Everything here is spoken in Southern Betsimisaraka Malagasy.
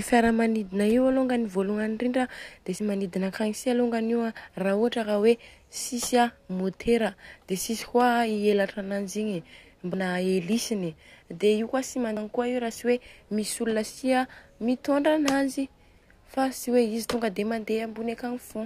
fiaramanidina io alôngany voalohany indrindra a dia tsy manidina akagny si alôngany io a raha ohatra ka hoe tsisy môtera, dia tsisy kôa i elatra ananjy igny, mbana elisiny. Dia io kôa tsy mandeha akagny kôa io raha tsy hoe misy olona si a mitondra ananjy fa tsy hoe izy tonga dia mandeha ambony akagny fogna.